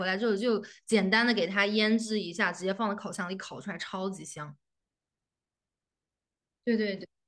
来之后就简单的给它腌制一下，直接放到烤箱里烤出来，超级香。对对对